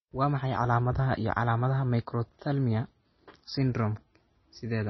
Waa maxay calaamadaha iyo calaamadaha Microphthalmia syndromke sideda?